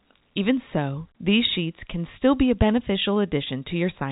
Even so, these sheets can still be a beneficial addition to your science